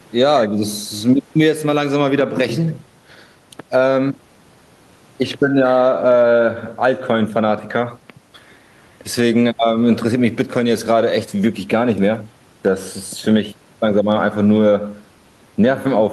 ja, das müssen wir jetzt mal langsam mal wieder brechen. Ähm, ich bin ja äh, Altcoin-Fanatiker, deswegen ähm, interessiert mich Bitcoin jetzt gerade echt wirklich gar nicht mehr. Das ist für mich langsam mal einfach nur nervenaufreibend,